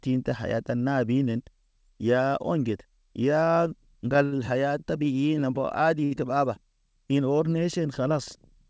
tin te haya ta nabinen. Ya ɔŋged, yaa ŋgal haya tabi i no ɓo adi te ɓaɓa in ɔr neʃen kalas,